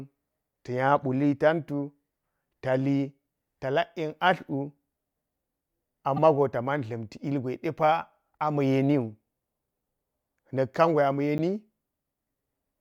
ta̱ nya mbuli tantu ta li ta lak yen atl wu amangota man dla̱puti ilgwe ɗe a ama̱ yeni wu. Nak kan gwe ama yeni